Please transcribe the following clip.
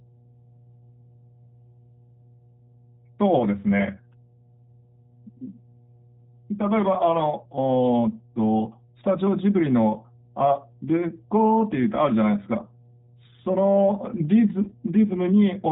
そうですね。例えば、あの、おーっと、スタジオジブリの、あ、ルゴーって言うとあるじゃないですか。そのリズ、リズムに